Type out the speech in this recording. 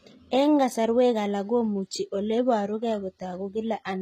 Eng' kasarwek alak komuchi ole parukei kotag'u kila